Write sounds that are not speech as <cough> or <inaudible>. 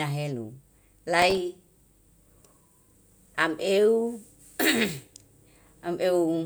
helu lai am eu <noise> am eu